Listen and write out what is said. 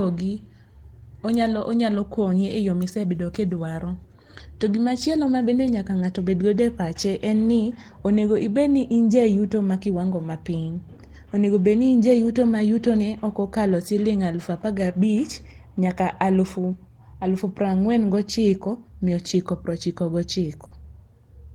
jogi, onyalo onyalo konyi eyo ma isebedo ka idwaro. To gima chielo ma bende nyaka ng'ato obedgodo e pache en ni onego ibed ni in jayuto ma kiwango mapiny. Onego bed ni in jayuto ma yutone ok okal siling alufu apar gabich nyaka alufu alufu piero ang'wen miya ochiko piero ochiko gi ochiko.